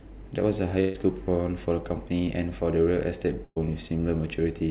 that was the highest coupon for the company and for the real estate bonds with similar maturities